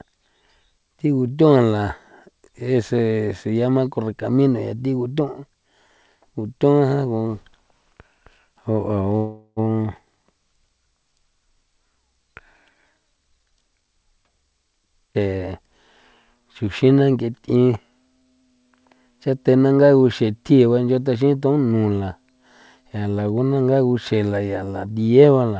thi nguthon la ese se llama correcamino yaa thi guthon guthon jan ee chuxin na ng'ethi cha te na nga guxethi yaa thaxi'in thun nu la ya la ngu la nga nguxe'e la yaa la dieba la